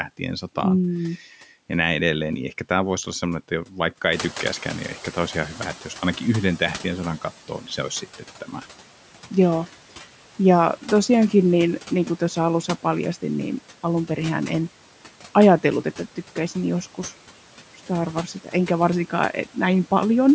tähtien sotaan. Mm ja näin edelleen, niin ehkä tämä voisi olla sellainen, että vaikka ei tykkääskään, niin ehkä tämä olisi ihan hyvä, että jos ainakin yhden tähtien sodan kattoo, niin se olisi sitten tämä. Joo. Ja tosiaankin, niin, niin kuin tuossa alussa paljastin, niin alun perinhän en ajatellut, että tykkäisin joskus Star Warsista, enkä varsinkaan eh, näin paljon,